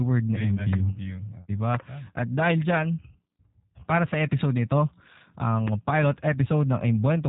word na may Di Na diba? Ah. At dahil dyan, para sa episode nito, ang pilot episode ng Imbuento